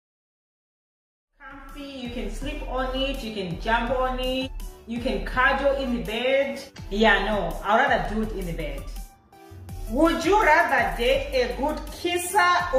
it's comfortable, it's comfy, you can sleep on it, you can jump on it, you can cuddle in the bed. Yeah, no, I'd rather do it in the bed. Would you rather date a good kisser